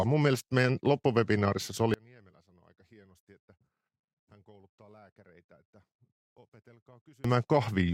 Mun mielestä meidän loppuwebinaarissa Solja Niemelä sanoi aika hienosti, että hän kouluttaa lääkäreitä, että opetelkaa kysymään